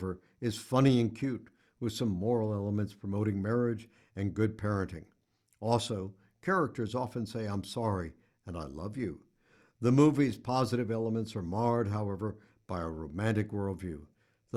is funny and cute, with some moral elements promoting marriage and good parenting. Also, characters often say, I'm sorry and I love you. The movie's positive elements are marred, however, by a romantic worldview. The